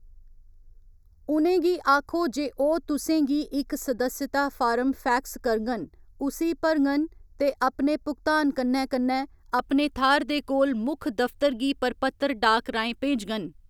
उ'नेंगी आखो जे ओह्‌‌ तुसें गी इक सदस्यता फार्म फैक्स करङन, उस्सी भरङन, ते अपने भुगतान कन्नै कन्नै अपने थाह्‌‌‌र दे कोल मुक्ख दफतर गी प्रपत्र डाक राहें भेजङन।